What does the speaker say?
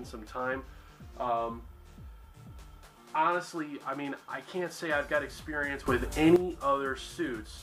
some time. Um, honestly, I mean, I can't say I've got experience with any other suits